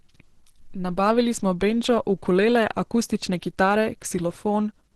Nabavili smo bendžo, ukulele, akustične kitare, ksilofon ...